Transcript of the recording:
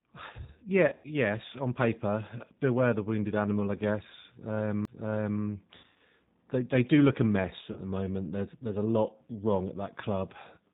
Yeah, yes, on paper, beware the wounded animal. I guess um, they they do look a mess the moment. There's there's a lot wrong at that club,